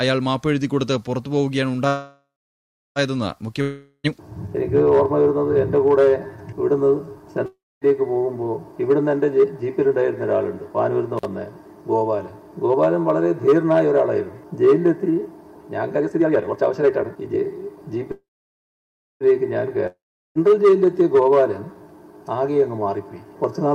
അയാൾ എഴുതി കൊടുത്ത് പുറത്തു പോവുകയാണ് ഉണ്ടായതെന്ന് മുഖ്യമന്ത്രി എനിക്ക് ഓർമ്മ വരുന്നത് എൻ്റെ കൂടെ ഇവിടുന്ന് സെൻട്രൽ ജയിലിലേക്ക് പോകുമ്പോൾ ഇവിടുന്ന് എൻ്റെ ജീപ്പിലുണ്ടായിരുന്ന ഒരാളുണ്ട് നിന്ന് വന്ന ഗോപാലൻ ഗോപാലൻ വളരെ ധീരനായ ഒരാളായിരുന്നു ജയിലിലെത്തി ഞാൻ കയറിയ സ്ഥിതി അറിയാലോ കുറച്ച് അവസരമായിട്ടാണ് ഈ ജീപ്പിലേക്ക് ഞാൻ സെൻട്രൽ ജയിലിലെത്തിയ ഗോപാലൻ ആകെ അങ്ങ് മാറിപ്പോയി കുറച്ച് നാൾ